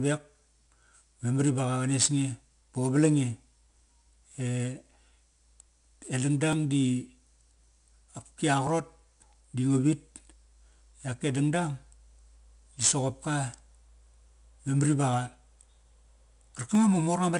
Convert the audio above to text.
ravek. Memar iva qa nes nge ba qa valang nge. E, e dangdang di qopki a qarot di nga vit. Yak e dangdang di soqop ka memar iva qa, karkanga ma mornga ma